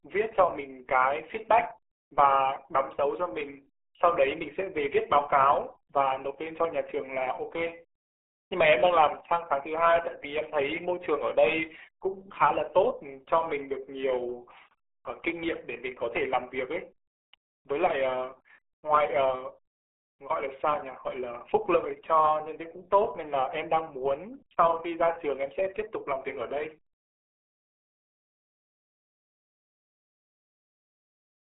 viết cho mình cái feedback và đóng dấu cho mình sau đấy mình sẽ về viết báo cáo và nộp lên cho nhà trường là ok nhưng mà em đang làm sang tháng thứ hai tại vì em thấy môi trường ở đây cũng khá là tốt cho mình được nhiều ờ, kinh nghiệm để mình có thể làm việc ấy với lại ờ, ngoài ờ, gọi là sao nhỉ gọi là phúc lợi cho nhân viên cũng tốt nên là em đang muốn sau khi ra trường em sẽ tiếp tục làm việc ở đây